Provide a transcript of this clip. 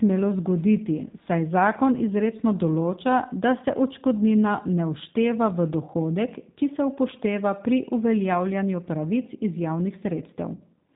smelo zgoditi, saj zakon izrecno določa, da se odškodnina ne všteva v dohodek, ki se upošteva pri uveljavljanju pravic iz javnih sredstev.